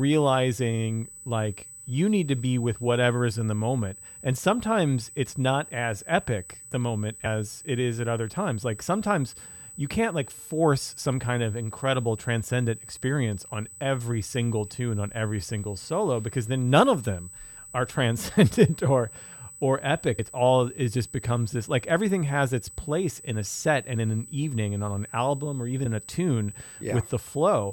realizing like you need to be with whatever is in the moment and sometimes it's not as epic the moment as it is at other times like sometimes you can't like force some kind of incredible transcendent experience on every single tune on every single solo because then none of them are transcendent or or epic it's all it just becomes this like everything has its place in a set and in an evening and on an album or even in a tune yeah. with the flow